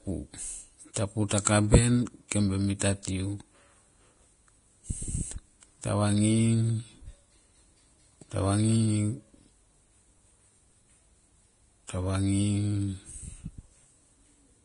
pu. Tapu taka ben kem be mita tiou, ta vanging, ta vanging ta vaning